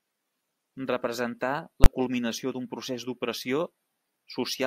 Representà la culminació d'un procés d'opressió social